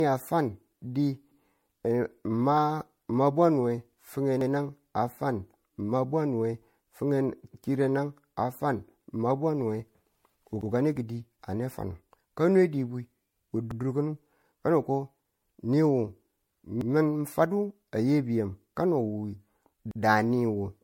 a fan di ng ma ma bwanu nge fineneng a fan ng ma bwanu nge fineng kirenang a fan ng ma bwanu nge wukane ki̱di ane fanu ka nwe dibwi we durki̱nu kano ko niwu man mi̱ fadu a yebi yam kano wuyi da niwu